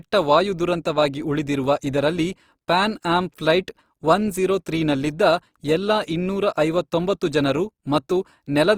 ಕೆಟ್ಟ ವಾಯು ದುರಂತವಾಗಿ ಉಳಿದಿರುವ ಇದರಲ್ಲಿ, Pan Am flight one zero ತ್ರೀನಲ್ಲಿದ್ದ, ಎಲ್ಲಾ ಇನ್ನೂರ ಐವತ್ತೊಂಬತ್ತು ಜನರು ಮತ್ತು ನೆಲದ